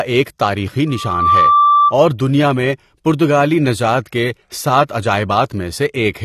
ایک تاریخی نشان ہے اور دنیا میں پرتگالی نژاد کے سات عجائبات میں سے ایک